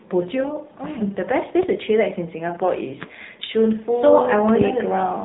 bo jio oh the best place to chillax is Shunfu playground